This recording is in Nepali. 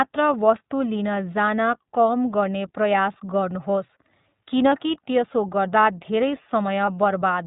मात्र वस्तु लिन जान कम गर्ने प्रयास गर्नुहोस्, किनकि त्यसो गर्दा धेरै समय बर्बाद